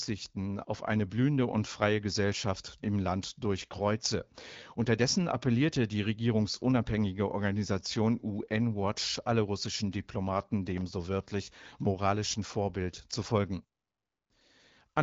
Aussichten auf eine blühende und freie Gesellschaft im Land durchkreuze. Unterdessen appellierte die Regierungs- unabhängige Organisation UN Watch alle russischen Diplomaten dem so wörtlich moralischen Vorbild zu folgen